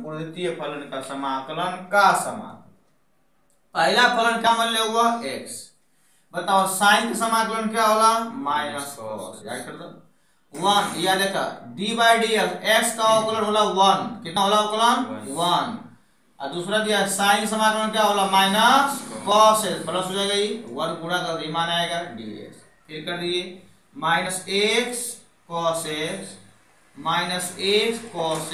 गुण द्वितीय फलन का समाकलन का समाकलन पहला फलन क्या मान लिया हुआ एक्स बताओ साइन का समाकलन क्या होगा माइनस याद कर दो वन या देखा D by D L x का अवकलन होला वन कितना होला अवकलन वन और दूसरा दिया साइन समाकलन क्या होला माइनस कॉस एस प्लस हो जाएगा ये वन पूरा कर दिए मान आएगा डी एस फिर कर दिए minus x cos x minus x cos